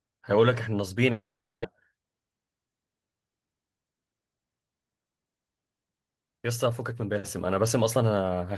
هيقولك احنا نصبين يسطا فكك من باسم انا باسم اصلا انا